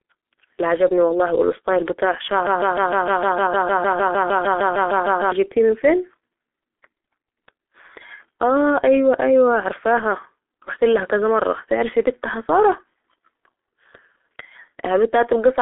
لا عجبني والله الاستايل بتاع شعرك جبتيه من فين ؟ آه أيوة أيوة عرفاها رحتلها كذه مره تعرفي بنتها ساره ؟ اه بتها تبقي